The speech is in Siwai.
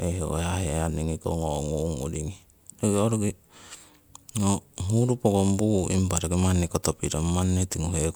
hei ho hiya ningii ko hoko ho ngonung uringii, roki orukii ho huru pookong puuh impa roki manni koto pirong manni tingu